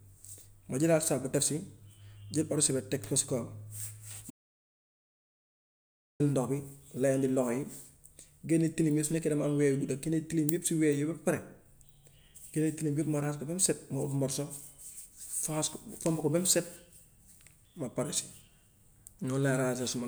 ma jëlaat saabu def si, jël odusavel teg ko si kawam jël ndox bi layandi loxo yi, génnee tilim yi su nekkee damaa am we yu gudda clean clean yëpp si we yi ba pare tilim tilim yëpp ma raxas ko ba mu set ma ut morso faxas ko, fomp ko ba mu set ma pare si. Noonu laay raxasee suma